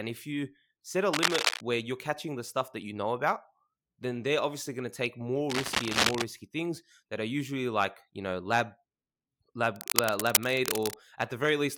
And if you set a limit where you're catching the stuff that you know about, then they're obviously going to take more risky and more risky things that are usually like, you know, lab lab uh, lab made or at the very least